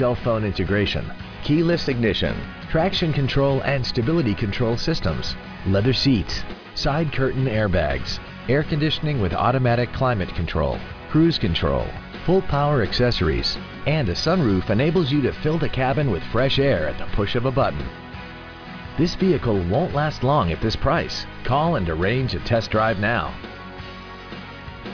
cell phone integration, keyless ignition, traction control and stability control systems, leather seats, side curtain airbags, air conditioning with automatic climate control, cruise control, full power accessories, and a sunroof enables you to fill the cabin with fresh air at the push of a button. This vehicle won't last long at this price. Call and arrange a test drive now.